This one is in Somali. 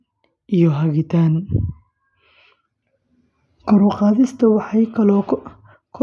iyo hagitaan; kor u qaadista waxay kaloo kor